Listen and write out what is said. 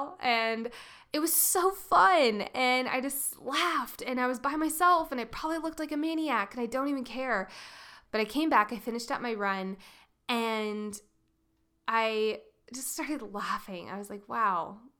and it was so fun and I just laughed and I was by myself and I probably looked like a maniac and I don't even care. But I came back, I finished up my run and I just started laughing. I was like, wow,